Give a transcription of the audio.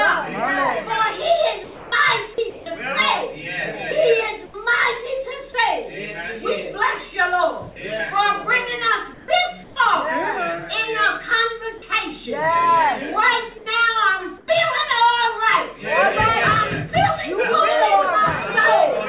Yes. Right now I'm feeling all right. Yes. I'm feeling you good in my soul